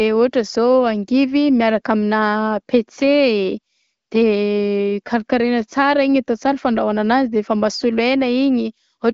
de ôhatra zao angivy miaraka aminà petsey, de karakaraina tsara igny atao tsara fandrahoana anazy de efa masolo hena igny;